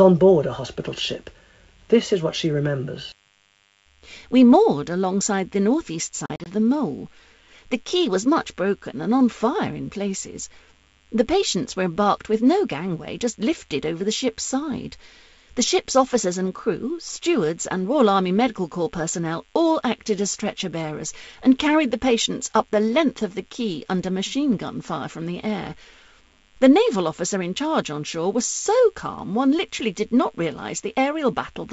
on board a hospital ship. This is what she remembers. We moored alongside the northeast side of the mole, the quay was much broken and on fire in places. The patients were embarked with no gangway, just lifted over the ship's side. The ship's officers and crew, stewards, and Royal Army Medical Corps personnel all acted as stretcher bearers and carried the patients up the length of the quay under machine gun fire from the air. The naval officer in charge on shore was so calm one literally did not realise the aerial battle